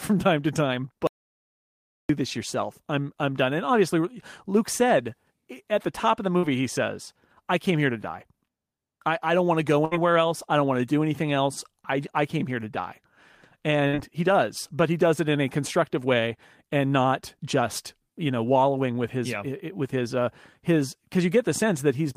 from time to time, but do this yourself. I'm I'm done. And obviously Luke said at the top of the movie he says, "I came here to die. I I don't want to go anywhere else. I don't want to do anything else. I I came here to die." And he does, but he does it in a constructive way and not just you know wallowing with his yeah. with his uh his because you get the sense that he's